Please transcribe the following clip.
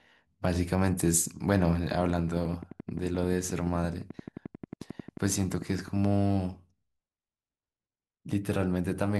básicamente es, bueno, hablando de lo de ser madre, pues siento que es como, literalmente también